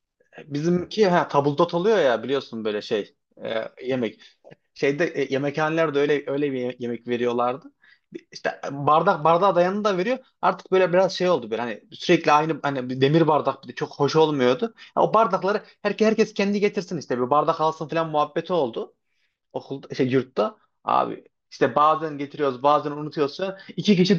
bizimki ha, tabuldot oluyor ya biliyorsun böyle şey e, yemek. Şeyde e, yemekhanelerde öyle öyle bir ye- yemek veriyorlardı. İşte bardak bardağa dayanını da veriyor. Artık böyle biraz şey oldu böyle hani sürekli aynı hani bir demir bardak bir de çok hoş olmuyordu. Ya o bardakları herkes herkes kendi getirsin işte bir bardak alsın falan muhabbeti oldu okulda şey yurtta abi işte bazen getiriyoruz bazen unutuyoruz falan. İki kişi